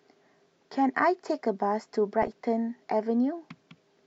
can I take a bus to Brighton Avenue